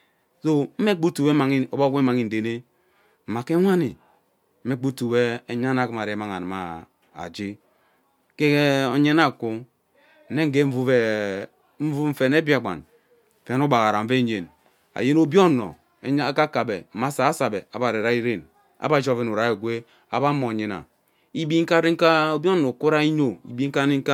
so mmegha utuo ogbog we immanghi urene mma ke wani megha utuu we enya ano aghum ari immangha aah are kee onyima akwu uta ugee uruu ee nvuu nfene biakpen nfeme ugbaghara ufeyen, ayen obie ono mma akak ebe ama asoso ebe ebe arerai ren ebe ashi oren urei egwee ebe mme inyina igbi nkanika obie ino ukwa rai yio igbi ukanika